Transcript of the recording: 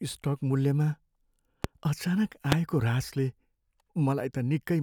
stock मूल्यमा अचानक आएको ह्रासले मलाई त निकै